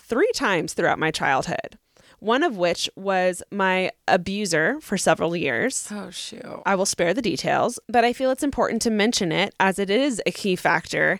three times throughout my childhood. One of which was my abuser for several years. Oh, shoot. I will spare the details, but I feel it's important to mention it as it is a key factor